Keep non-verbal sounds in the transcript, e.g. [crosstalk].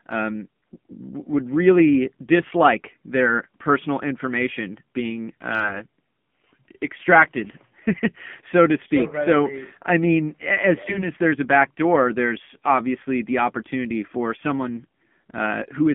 um, would really dislike their personal information being uh, extracted [laughs] so to speak. So, so, I mean, as soon as there's a back door, there's obviously the opportunity for someone uh, who is